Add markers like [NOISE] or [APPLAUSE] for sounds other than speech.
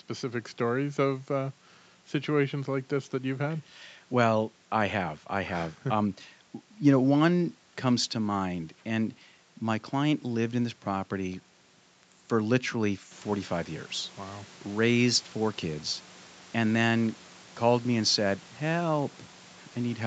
specific stories of uh, situations like this that you've had? Well, I have. I have. [LAUGHS] um, you know, one comes to mind, and my client lived in this property for literally 45 years. Wow. Raised four kids, and then called me and said, Help. I need